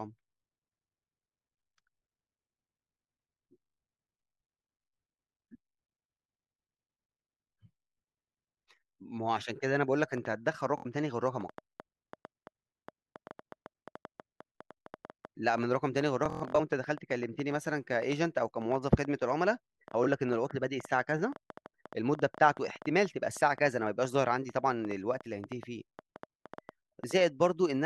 ما هو عشان كده انا بقول لك انت هتدخل رقم تاني غير رقمك لا من رقم تاني غير رقمك بقى وانت دخلت كلمتني مثلا كايجنت او كموظف خدمه العملاء هقول لك ان العطل بادئ الساعه كذا المده بتاعته احتمال تبقى الساعه كذا انا ما يبقاش ظاهر عندي طبعا الوقت اللي هينتهي فيه زائد برضو ان